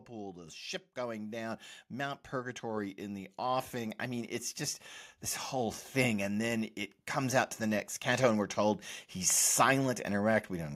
the ship going down, Mount Purgatory in the offing. I mean, it's just this whole thing. And then it comes out to the next canto, and we're told he's silent and erect. We don't